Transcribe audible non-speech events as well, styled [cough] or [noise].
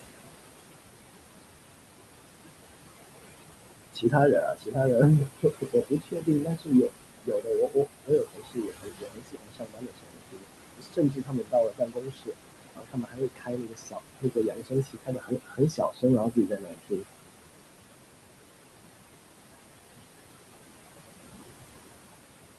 其他人啊，其他人 [laughs] 我我不确定，但是有有的我我我有同事也很也很喜欢上班的时候听，甚至他们到了办公室，然后他们还会开那个小那个扬声器，开的很很小声，然后自己在那里听。